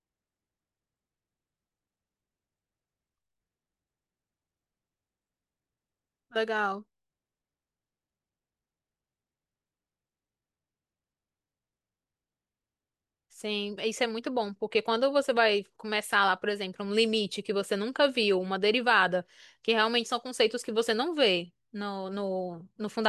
legal. Sim, isso é muito bom, porque quando você vai começar lá, por exemplo, um limite que você nunca viu, uma derivada, que realmente são conceitos que você não vê no, no, no